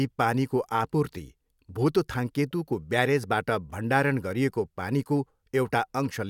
पानीको आपूर्ति भुतथाङ्केतुको ब्यारेजबाट भण्डारण गरिएको पानीको एउटा अंशले